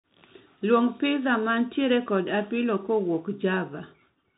Luong piza mantire kod apilo kuwuok java